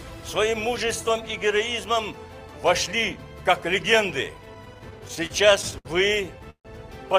своим мужеством и героизмом вошли как легенды. Сейчас вы